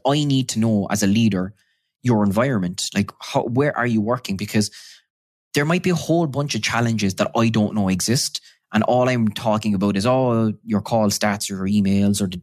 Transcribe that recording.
I need to know as a leader your environment. Like, how, where are you working? Because there might be a whole bunch of challenges that I don't know exist. And all I'm talking about is, all oh, your call stats or your emails or the